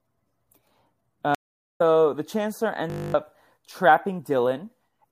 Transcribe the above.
so the chancellor ends up trapping Dylan